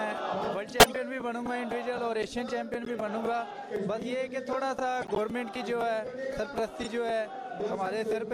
world champion بھی بنوں گا انڈیویجول اور ایشین چیمپئن بھی بنوں گا بس یہ کہ تھوڑا سا گورنمنٹ کی جو ہے سرپرستی جو ہے ہمارے سر پہ